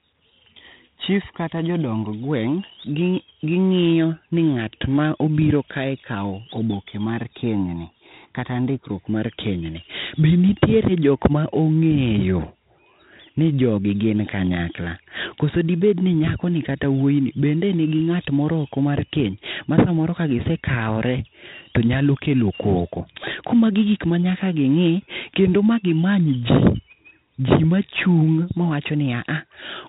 Chief kata jodong gweng ,gingiyo ni ng'at ma obiro kae kao oboke mar keny ni kata ndikruok mar keny ni, be nitiere jokma ongeyo ni jogi gin kanyakla, koso dibedni nyako ni kata wuoy ni bende nigi ng'at moro oko mar keny ma samoro ka gisekaore tonyalo klo koko. Koro magi e gik manyaka gingi kendo ma gimany jii, jii machung mawachoni aha,